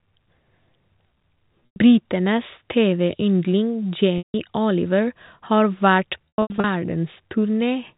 Britenes tv- yndling Jamie Oliver har vært på verdensturné.